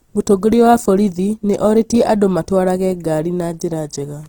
Mũtongoria wa borithi nĩ orĩtie andũ matwarage ngari na njĩra njega